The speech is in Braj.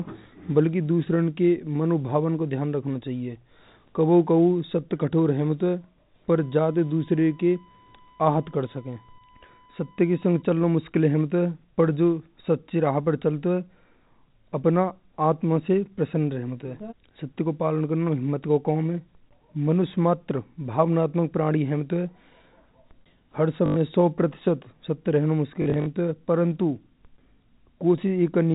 बल्कि दूसरन की मनोभावन का ध्यान रखनो चाहिये। कभी कभी सत्य कठोर हो सके पर दूसरों का आहत कर सके। पर जो साची रहा पर चलतो हैं। अपनी आत्मा से प्रसन्न रहमत हैं। सत्य का पालन करनो हिम्मत को काम हैं। मनुष्य मात्र भावनात्मक प्राणी होत हैं। हर समय सौ प्रतिशत सत्य रहनो मुश्किल हेतो हैं। परन्तु कोशिश यह करनी